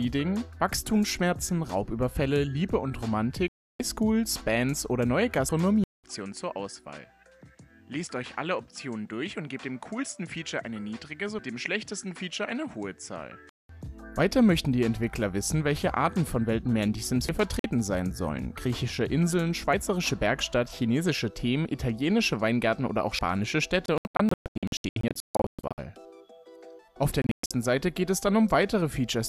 Cheerleading, Wachstumsschmerzen, Raubüberfälle, Liebe und Romantik, Highschools, Bands oder neue Gastronomieoptionen zur Auswahl. Lest euch alle Optionen durch und gebt dem coolsten Feature eine niedrige sowie dem schlechtesten Feature eine hohe Zahl. Weiter möchten die Entwickler wissen, welche Arten von Welten mehr in Die Sims 4 vertreten sein sollen. Griechische Inseln, schweizerische Bergstadt, chinesische Themen, italienische Weingärten oder auch spanische Städte und andere Themen stehen hier zur Auswahl. Auf der nächsten Seite geht es dann um weitere Features,